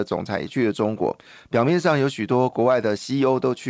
总裁也去了中国。表面上有许多国外的 CEO 都去